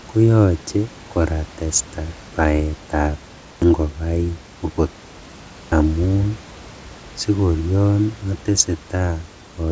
koyoche kor atesta baetab ingokaik okot, amun sikor otesetaa